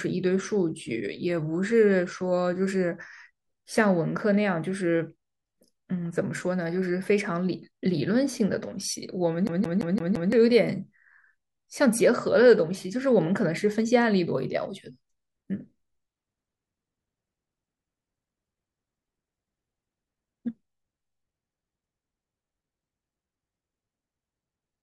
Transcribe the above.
是一堆数据，也不是说就是像文科那样，就是。嗯，怎么说呢？就是非常理理论性的东西，我们就有点像结合了的东西，就是我们可能是分析案例多一点，我觉得。嗯。